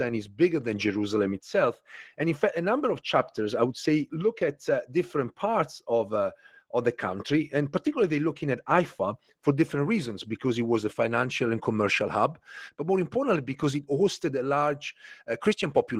is bigger than Jerusalem itself. And in fact, a number of chapters, I would say, look at uh, different parts of. Uh, of the country. And particularly, they're looking at Haifa for different reasons because it was a financial and commercial hub, but more importantly, because it hosted a large uh, Christian